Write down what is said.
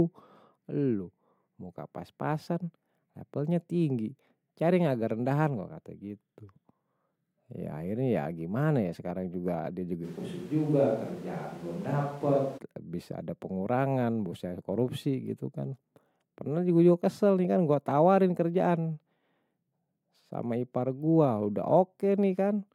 Elu. Muka pas-pasan, levelnya tinggi. Cari yang agar rendahan, gue kata gitu. Ya, ini ya gimana ya. Sekarang dia juga kusut juga, kerjaan belum dapet. Habis ada pengurangan, bosnya korupsi gitu kan. Pernah juga kesel nih kan, gue tawarin kerjaan. Sama ipar gue, udah oke nih kan.